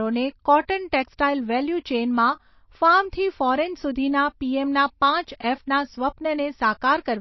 cotton textile value ચેઇનમાં ફાર્મથી foreign સુધીના પીએમના પાંચ એફના સ્વપ્નને સાકાર